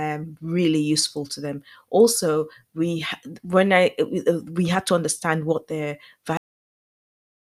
um, really useful to them. Also, we when I uh, we had to understand what their